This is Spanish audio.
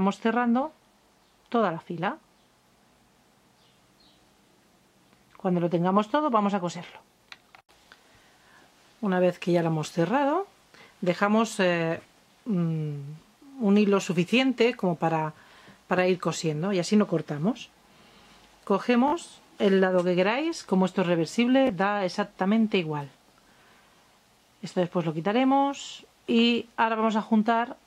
vamos cerrando toda la fila. Cuando lo tengamos todo vamos a coserlo. Una vez que ya lo hemos cerrado, dejamos eh, mm, un hilo suficiente como para para ir cosiendo y así no cortamos. Cogemos el lado que queráis, como esto es reversible, da exactamente igual. Esto después lo quitaremos y ahora vamos a juntar